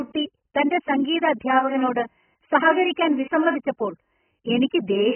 കുട്ടി തൻ്റെ സംഗീത അദ്ധ്യാപകനോട് സഹകരിക്കാൻ വിസമ്മതിച്ചപ്പോൾ എനിക്ക് ദേഷ്യം